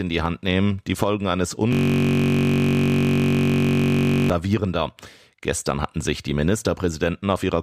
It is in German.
in die Hand nehmen. Die Folgen eines ungebremsten gravierender. Gestern hatten sich die Ministerpräsidenten auf ihrer